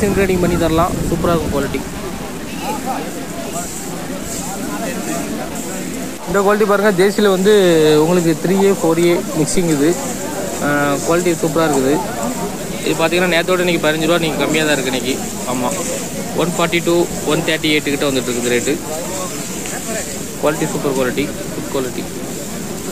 machine grading பண்ணி தரலாம் சூப்பராக இருக்கும் குவாலிட்டி இந்த குவாலிட்டி பாருங்கள் தேசியில் வந்து உங்களுக்கு three A four A mixing இது குவாலிட்டி சூப்பராக இருக்குது இது பார்த்தீங்கன்னா நேற்றோட இன்றைக்கி பதினஞ்சு ரூபா நீங்கள் கம்மியாக தான் இருக்குது இன்றைக்கி ஆமாம் one forty two one thirty எயிட்டுக்கிட்ட வந்துட்டு இருக்குது rate quality super quality good quality